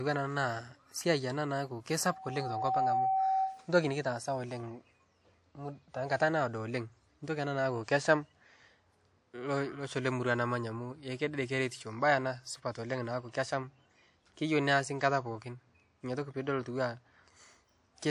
enaa ena naa esiai naaku kesapuk oleng' tenkopang amu entoki nitaasa oleng',tengata naado oleng' entoki ena naaku kesham losho lemurua namanya amu kedede keretisho bae ena supat oleng', neeku kasham keyieu neesi nkata pookin inatoki tooshi piidol